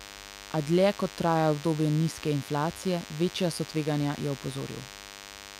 A dlje kot traja obdobje nizke inflacije, večja so tveganja, je opozoril.